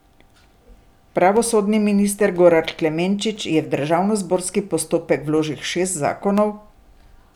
Pravosodni minister Goran Klemenčič je v državnozborski postopek vložil šest zakonov.